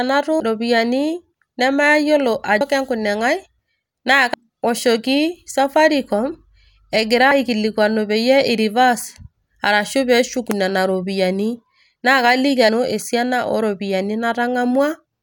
tenatum ropiyaiani namayiolo ajo kenkuneng'ae, na kawoshoki safaricom, egira aikilikwanu peyie irivas arashu peshuk nena ropiyaiani. Na kaliki nanu esiana oropiyiani natang'amua,